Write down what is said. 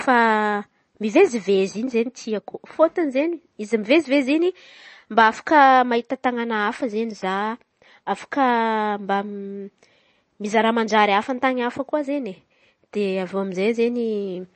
kôfa mivezivezy in̈y izen̈y tiako. Fôtony izen̈y izy koa izen̈y izy koa mivezivezy in̈y mba afaka mahita tan̈àna hafa izen̈y za. Afaka mba mizara mandraraha amy tan̈y hafa koa izen̈y. De avy eo amy izey izen̈y